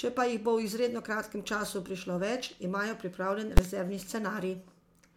Če pa jih bo v izredno kratkem času prišlo več, imajo pripravljen rezervni scenarij.